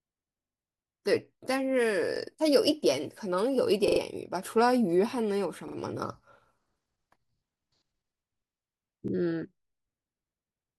对，但是它有一点，可能有一点鱼吧。除了鱼，还能有什么呢？嗯